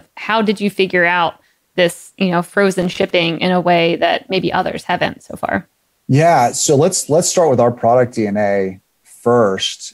how did you figure out this, you know, frozen shipping in a way that maybe others haven't so far? Yeah, so let's let's start with our product DNA first.